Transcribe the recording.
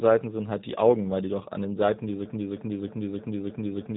Seiten sind halt die Augen, weil die doch an den Seiten diese